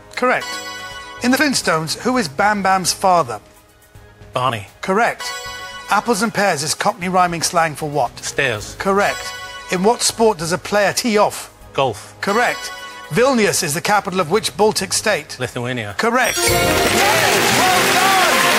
Correct. In Flintstones, who is Bam Bam's father? Barney. Correct. Apples and pears is Cockney rhyming slang for what? Stairs. Correct. In what sport does a player tee off? Golf. Correct. Vilnius is the capital of which Baltic state? Lithuania. Correct. He's Well done!